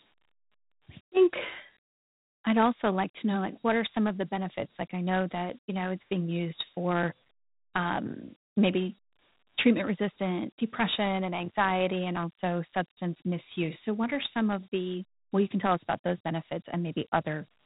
I think I'd also like to know, like, what are some of the benefits? Like, I know that, you know, it's being used for um, maybe treatment resistant depression and anxiety and also substance misuse. So, what are some of the, well, you can tell us about those benefits and maybe other